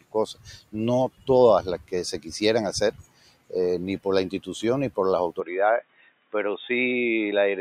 cosas, no todas las que se quisieran hacer, eh, ni por la institución ni por las autoridades, pero sí la